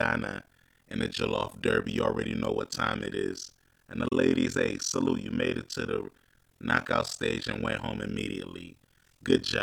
Ghana, in the Jollof Derby. You already know what time it is. And the ladies, hey, salute. You made it to the knockout stage and went home immediately. Good job,